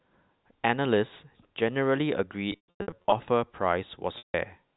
analysts generally agreed that the offer price was fair